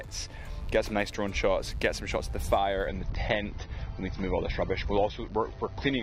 get some nice drone shots, get some shots of the fire and the tent. We'll need to move all this rubbish. We'll also, we're, we're cleaning